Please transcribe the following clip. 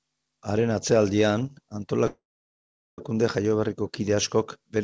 Haren atzealdean, antolakunde jaioberriko kide askok